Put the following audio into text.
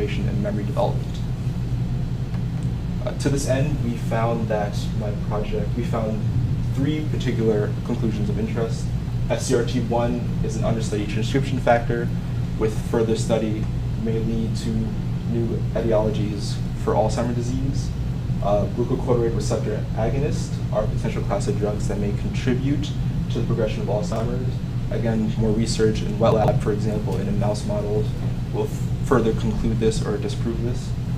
and memory development. Uh, to this end, we found that my project, we found three particular conclusions of interest. SCRT1 is an understudied transcription factor with further study may lead to new etiologies for Alzheimer's disease. Uh, glucocorticoid receptor agonists are potential class of drugs that may contribute to the progression of Alzheimer's. Again, more research in wet lab, for example, and in mouse models will further conclude this or disprove this.